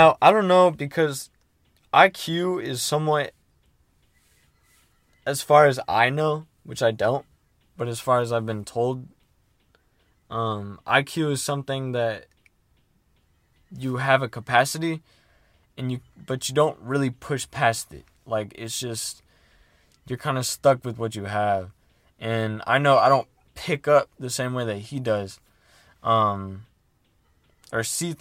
Now I don't know because IQ is somewhat, as far as I know, which I don't, but as far as I've been told, um, IQ is something that you have a capacity, and you but you don't really push past it. Like it's just you're kind of stuck with what you have, and I know I don't pick up the same way that he does, um, or see